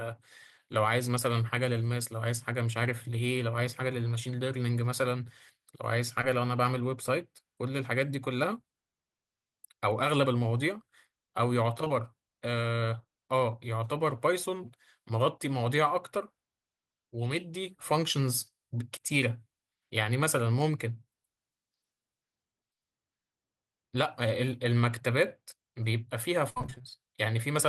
لو عايز مثلا حاجة للماس لو عايز حاجة مش عارف ليه لو عايز حاجة للماشين ليرنينج مثلا لو عايز حاجة لو انا بعمل ويب سايت كل الحاجات دي كلها او اغلب المواضيع او يعتبر اه, آه يعتبر بايثون مغطي مواضيع اكتر ومدي فانكشنز كتيرة يعني مثلا ممكن لا ال- المكتبات بيبقى فيها فانكشنز يعني في مثلا